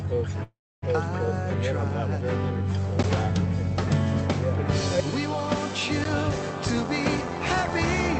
coast, coast, coast. I tried. We want you.